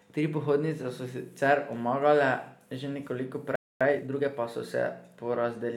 Tri pohodnice so sicer omagale že nekoliko prej, druge pa so se porazdelile